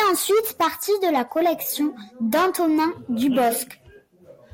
ensuite partie de la collection d'Antonin Dubosc.